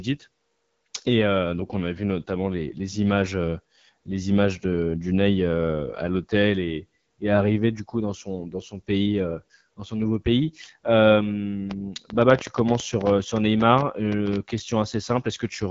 Saoudite. Et euh, donc, on a vu notamment les, images, les images euh, du Ney euh, à l'hôtel et, arriver arrivé du coup dans son, dans son pays, dans son nouveau pays. Baba, tu commences sur, sur Neymar. question assez simple est-ce que tu